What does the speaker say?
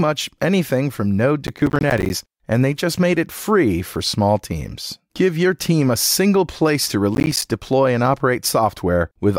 much anything from Node to Kubernetes, and they just made it free for small teams. Give your team a single place to release, deploy, and operate software with